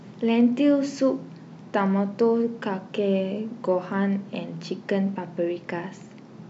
Lentil Soup Tamago Kake Gohan and Chicken Paprikas